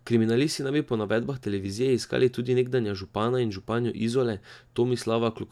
Kriminalisti naj bi po navedbah televizije iskali tudi nekdanja župana in županjo Izole, Tomislava